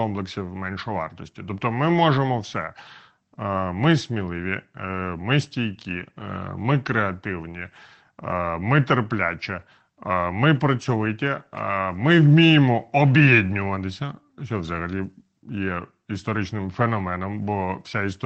комплексів меншої вартості. Тобто, ми можемо все. Е, ми сміливі, ми стійкі, ми креативні, ми терплячі, ми працьовиті, ми вміємо об'єднуватися, що взагалі є історичним феноменом, бо вся історія